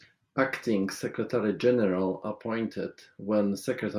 Acting Secretary-general appointed when